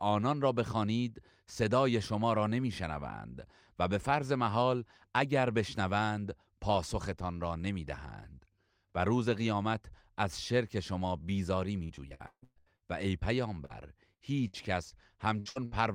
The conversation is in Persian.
آنان را بخوانید صدای شما را نمیشنوند و به فرض محال اگر بشنوند پاسختان را نمیدهند و روز قیامت از شرک شما بیزاری میجویند و ای پیامبر هیچ کس همچون